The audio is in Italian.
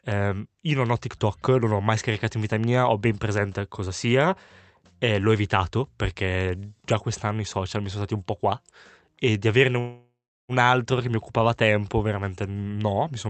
ehm, io non ho TikTok, non ho mai scaricato in vita mia, ho ben presente cosa sia, eh, l'ho evitato perché già quest'anno i social mi sono stati un po' qua e di averne un altro che mi occupava tempo, veramente no, mi sono